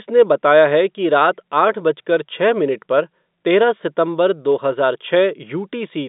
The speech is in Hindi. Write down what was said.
ने बताया है कि रात आठ बजकर छः मिनट पर, तेरह सितंबर, दो हजार छः यूटीसी